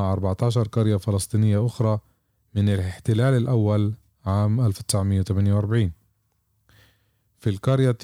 مع 14 قرية فلسطينية أخرى من الاحتلال الأول عام 1948 في القرية